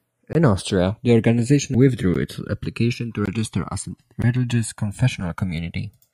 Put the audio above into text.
In Austria, the organization withdrew its application to register as a "religious confessional community".